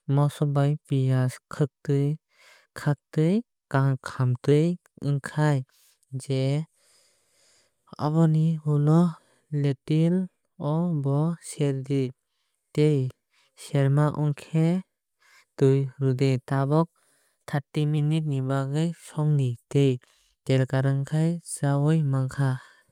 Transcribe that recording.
Moso bai piyaj khaktwi khamtwi ongkhai tei je aboni ulo lentil o bo serdi tei serma ongkhe tui rwdi. Tabuk abono thirty muniute ni bagwui songdi tei karwui rwdi. Telkar ongkhai chaui mankha.